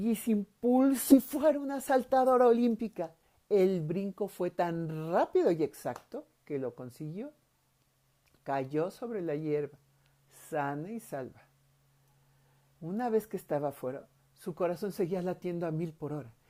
y se impulsó si fuera una saltadora olímpica. El brinco fue tan rápido y exacto que lo consiguió. Cayó sobre la hierba, sana y salva. Una vez que estaba afuera, su corazón seguía latiendo a mil por hora